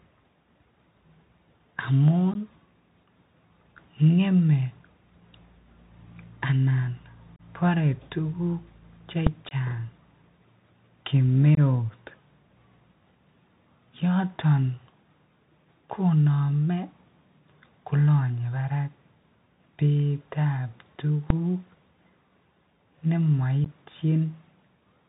amun ngeme anan boree tukuk chechang kemeut yoton konome kolonye barak beitab tukuk nemoityin